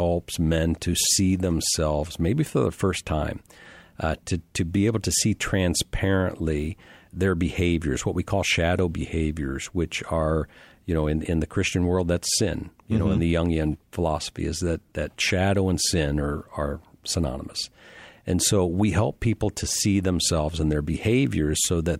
helps men to see themselves, maybe for the first time, uh, to to be able to see transparently their behaviors, what we call shadow behaviors, which are you know in, in the Christian world that's sin. You mm-hmm. know, in mm-hmm. the Jungian philosophy is that that shadow and sin are are synonymous. And so we help people to see themselves and their behaviors so that